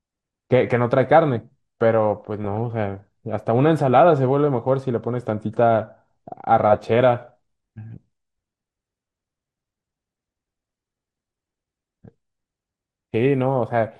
que, que no trae carne, pero pues no, o sea, hasta una ensalada se vuelve mejor si le pones tantita arrachera. Sí, no, o sea,